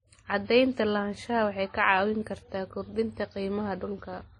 Cadaynta lahaanshaha waxay kaa caawin kartaa kordhinta qiimaha dhulka.